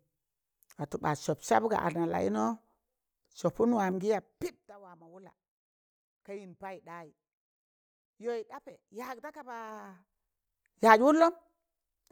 watụ ba sọp sab ga ana laịnọ, sọpụn wam gị ya pịp ta wama wụla, kayịn payụk ɗayị, yọyụg apẹ yaag da kaba yaaz wụllọm,